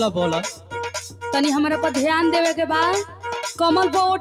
बोला तनी हमारा पर ध्यान देवे के बाद कमल वोट